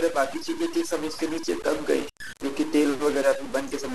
बाकी चीजें थी सब उसके नीचे दब गई जो कि तेल वगैरह भी बन के सब